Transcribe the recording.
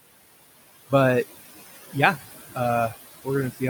But yeah, uh, we're going to see how